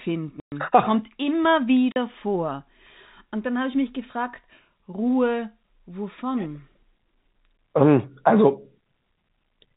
finden kommt immer wieder vor. Und dann habe ich mich gefragt, Ruhe wovon? Ähm, also,